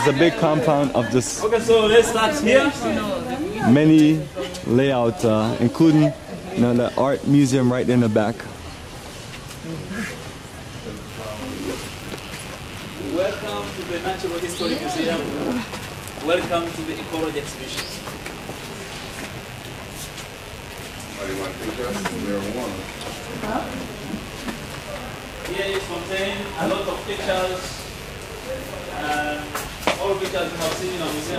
it's a big compound of this. Okay, so let's start here many layouts, uh, including you know, the art museum right in the back. Welcome to the Natural History Museum. Welcome to the Ecology Exhibition. Here is contained a lot of pictures all because we have seen on museum.